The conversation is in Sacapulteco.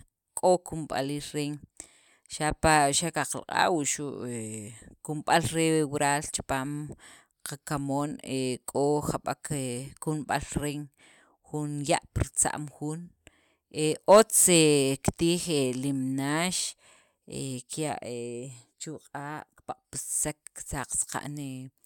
k'o kunb'aliil reen xapa' xa' qalaq'a' wuxu' he kunub'al re wural chipaam qakamoon he k'o jab'ek he kunub'al reen, jun ya' pirtza'm jun, he otz he kitij limnax he kiya' he chu' q'a', kipaq'patsisek, kitzaq saqa'n he